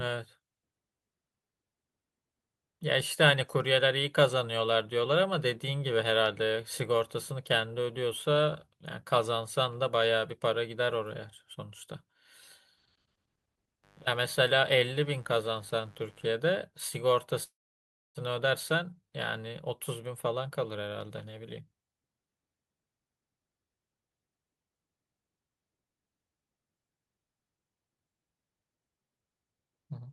Evet. Ya işte hani kuryeler iyi kazanıyorlar diyorlar ama dediğin gibi herhalde sigortasını kendi ödüyorsa yani kazansan da bayağı bir para gider oraya sonuçta. Ya mesela 50 bin kazansan Türkiye'de sigortası ödersen yani 30 bin falan kalır herhalde ne bileyim. Hı hı.